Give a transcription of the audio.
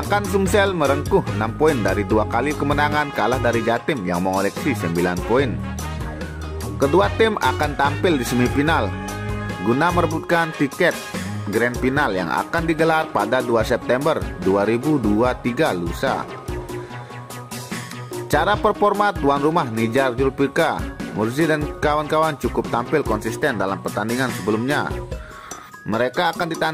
Sedangkan Sumsel merengkuh 6 poin dari dua kali kemenangan kalah dari Jatim yang mengoleksi 9 poin. Kedua tim akan tampil di semifinal guna merebutkan tiket Grand Final yang akan digelar pada 2 September 2023 lusa. Cara performa tuan rumah Nijar Julpika, Mursi dan kawan-kawan cukup tampil konsisten dalam pertandingan sebelumnya. Mereka akan